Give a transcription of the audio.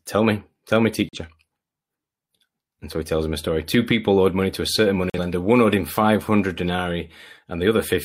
Tell me, tell me, teacher. And so he tells him a story. Two people owed money to a certain moneylender. One owed him 500 denarii and the other